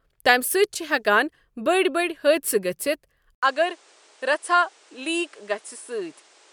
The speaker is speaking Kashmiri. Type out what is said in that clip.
تمہِ سۭتۍ چھ ہٮ۪کان بٔڑۍ بٔڑۍ حٲدثہٕ گٔژھِتھ اگر رَژھا لیٖک گژھنہٕ سۭتۍ۔